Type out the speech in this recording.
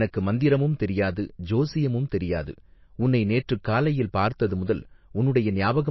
எனக்கு மந்திரமும் தெரியாது ஜோசியமும் தெரியாது உன்னை நேற்றுக் காலையில் பார்த்தது முதல் உன்னுடைய